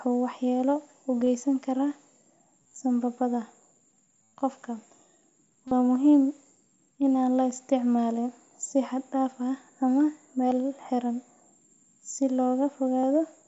wuxuu waxyeello u geysan karaa sambabada qofka. Waa muhiim in aan la isticmaalin si xad dhaaf ah ama meel xiran, si looga fogaado